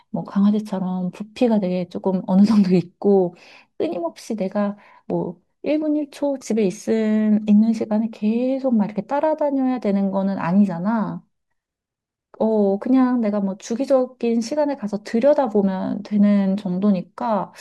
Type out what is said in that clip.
뭐 강아지처럼 부피가 되게 조금 어느 정도 있고 끊임없이 내가 뭐 1분 1초 집에 있은 있는 시간에 계속 막 이렇게 따라다녀야 되는 거는 아니잖아. 어, 그냥 내가 뭐 주기적인 시간에 가서 들여다보면 되는 정도니까,